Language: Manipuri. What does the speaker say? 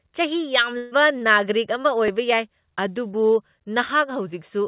ꯆꯍꯤ ꯌꯥꯝꯂꯕ ꯅꯥꯒꯔꯤꯛ ꯑꯃ ꯑꯣꯏꯕ ꯌꯥꯏ, ꯑꯗꯨꯕꯨ ꯅꯍꯥꯛ ꯍꯧꯖꯤꯛꯁꯨ